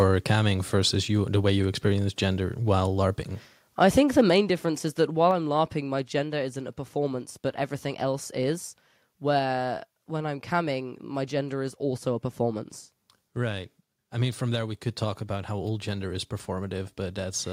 camming versus you the way you experience gender while LARPing? I think the main difference is that while I'm LARPing, my gender isn't a performance, but everything else is. Where when I'm camming, my gender is also a performance. Right. I mean, from there we could talk about how all gender is performative, but that's